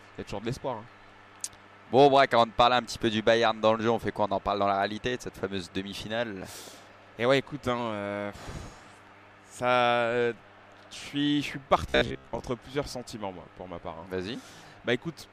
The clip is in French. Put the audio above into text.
toujours de l'espoir. Hein. Bon, bref, quand on parle un petit peu du Bayern dans le jeu, on fait quoi On en parle dans la réalité de cette fameuse demi-finale. Et ouais, écoute, hein, euh, ça, euh, je suis, partagé entre plusieurs sentiments moi, pour ma part. Hein. Vas-y. Bah écoute,